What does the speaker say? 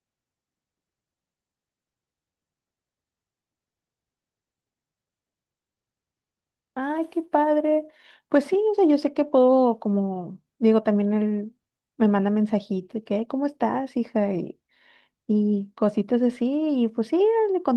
Ay, qué padre. Pues sí, o sea, yo sé que puedo, como digo, también él me manda mensajito, y que, ¿cómo estás, hija? Y y cositas así, y pues sí, le